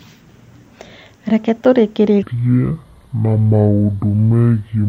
Reke tũrĩkĩrĩrie na maũndũ megiĩ